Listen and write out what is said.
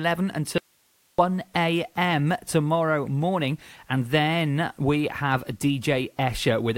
11 until 1 a.m. tomorrow morning. And then we have DJ Escher with